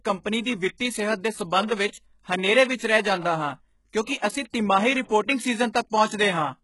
Company ਦੀ ਵਿੱਤੀ ਸਿਹਤ ਦੇ ਸਬੰਧ ਵਿੱਚ ਹਨੇਰੇ ਵਿੱਚ ਰਹਿ ਜਾਂਦਾ ਹਾਂ ਕਿਉਂਕਿ ਅਸੀਂ ਤਿਮਾਹੀ ਰਿਪੋਰਟਿੰਗ ਸੀਜ਼ਨ ਤੱਕ ਪਹੁੰਚਦੇ ਹਾਂ।